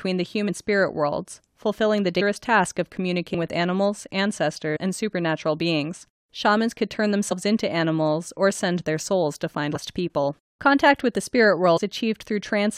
the human and spirit worlds, fulfilling the dangerous task of communicating with animals, ancestors, and supernatural beings. Shamans could turn themselves into animals or send their souls to find lost people. Contact with the spirit world achieved through trances